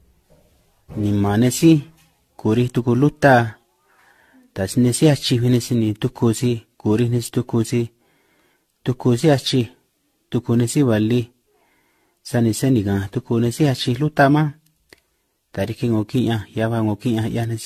ni man nej sí kurij tuku luta ta si sí achij bin nej sij ni tuku sij kurij nej sij tuku nej sij, tuku sí achij tuku nej ba lij sani se niganj tuku nej sí achij luta mánj, ta riki 'ngo ki'ñanj hiaj ba 'ngo ki'ñanj 'hiaj nej